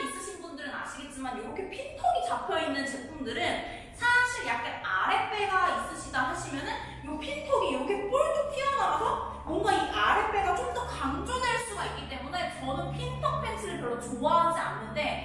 이렇게 핀턱이 잡혀있는 제품들은 사실 약간 아랫배가 있으시다 하시면은 이 핀턱이 이렇게 뿔뚝 튀어나와서 뭔가 이 아랫배가 좀 더 강조될 수가 있기 때문에 저는 핀턱 팬츠를 별로 좋아하지 않는데